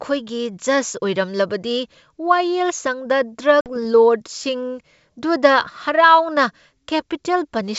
ꯃꯈꯣꯏꯒꯤ ꯖꯖ ꯑꯣꯏꯔꯝꯂꯕꯗꯤ ꯋꯥꯌꯦꯜꯁꯪꯗ ꯗ꯭ꯔꯒ ꯂꯣꯔꯗꯁꯤꯡꯗꯨꯗ ꯍꯔꯥꯎꯅ ꯀꯦꯄꯤꯇꯦꯜ